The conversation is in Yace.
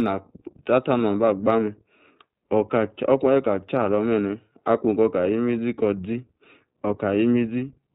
ina sta-sta, nua, aba gba mer okpache ka charu-bene aku, okor, ka yie-imize zi-oka yie-imezi